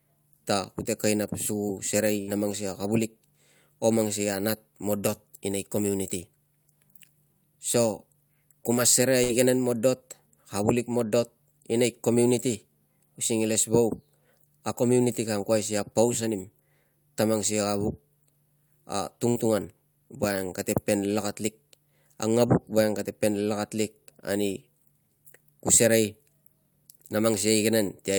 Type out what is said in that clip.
Ta kute kovek i nap si ku serei na mang sikei a kavulik o mang sikei a nat modot i nei komuniti so ku mas serei a igenen modot, kavulik modot i nei komuniti using ilesvauk a komuniti ka angkuai si ka apaus anim ta mang sikei a vuk- a tungtungan woiang kate pen lakat lik- a nganu voiang kate pen lakat lik ani ku serei na mang sikei a igenen ti